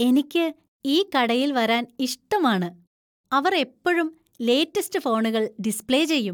എനിക്ക് ഈ കടയിൽ വരാൻ ഇഷ്ടമാണ്. അവർ എപ്പഴും ലേറ്റസ്റ്റ് ഫോണുകൾ ഡിസ്പ്ളേ ചെയ്യും.